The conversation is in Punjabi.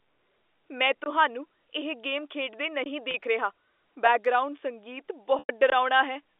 ਮੈਂ ਤੁਹਾਨੂੰ ਇਹ ਗੇਮ ਖੇਡਦੇ ਨਹੀਂ ਦੇਖ ਰਿਹਾ। ਬੈਕਗ੍ਰਾਉਂਡ ਸੰਗੀਤ ਬਹੁਤ ਡਰਾਉਣਾ ਹੈ!